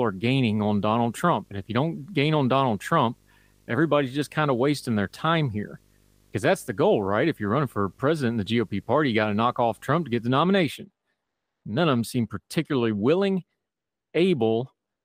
are gaining on Donald Trump. And if you don't gain on Donald Trump, everybody's just kind of wasting their time here because that's the goal, right? If you're running for president in the GOP party, you got to knock off Trump to get the nomination. None of them seem particularly willing, able,